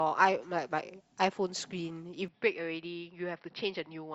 your I like my iPhone screen it break already you have to change a new